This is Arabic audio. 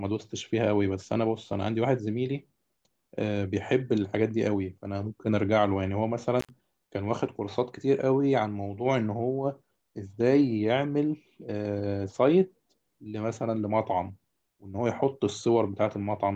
ما دوستش فيها قوي بس انا بص انا عندي واحد زميلي آه، بيحب الحاجات دي قوي فانا ممكن ارجع له يعني هو مثلا كان واخد كورسات كتير قوي عن موضوع ان هو ازاي يعمل آه، سايت لمثلا لمطعم وان هو يحط الصور بتاعه المطعم